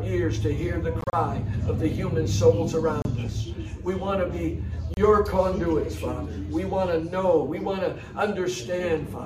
ears to hear the cry of the human souls around us. We want to be your conduits, Father. We want to know. We want to understand,